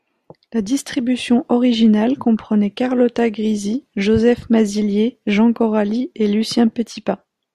La distribution originale comprenait Carlotta Grisi, Joseph Mazilier, Jean Coralli et Lucien Petipa.